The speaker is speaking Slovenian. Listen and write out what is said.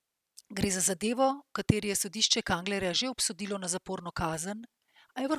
Gre za zadevo, v kateri je sodišče Kanglerja že obsodilo na zaporno kazen, a je